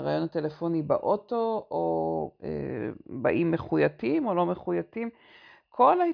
הטלפוני באוטו, או אה, באים מחוייתים או לא מחוייתים. כל